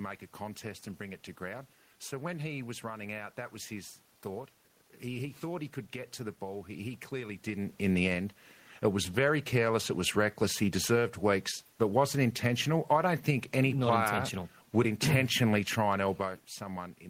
make a contest and bring it to ground. So when he was running out, that was his thought. He, he thought he could get to the ball. He, he clearly didn't in the end. It was very careless. It was reckless. He deserved weeks, but wasn't intentional. I don't think any Not player intentional. would intentionally try and elbow someone in